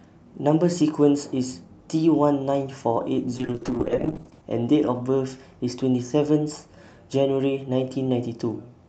Number sequence IS T one nine four eight Zero two M and Date of birth IS twenty seventh January nineteen ninety two